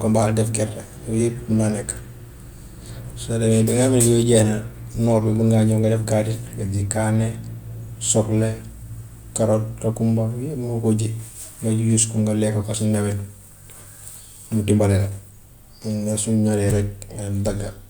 ko mbaxal def gerte, yooyu yëpp mun naa nekk. Soo demee ba nga xam ne yooyu jeex na noor bi mun ngaa ñëw nga def kaate, nga ji kaane, soble, karoot, tokumba, yooyu yëpp mën nga koo ji, nga use ko nga lekk ko si nawet mu dimbale la, yooyu noonu suñ ñoree rek ngeen dagga,